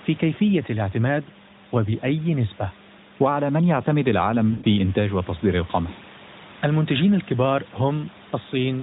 في كيفيه الاعتماد وباي نسبه وعلى من يعتمد العالم في انتاج وتصدير القمح المنتجين الكبار هم الصين